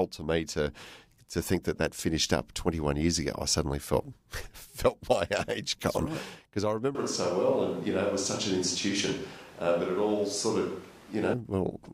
to me to to think that that finished up 21 years ago, I suddenly felt felt my age, gone because right. I remember it so well, and you know it was such an institution, uh, but it all sort of. You know, well,